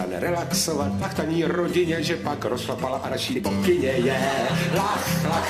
relaxovat. lachtaní rodině, že pak rozšlapala a rašídy po kyně je. Lach, lach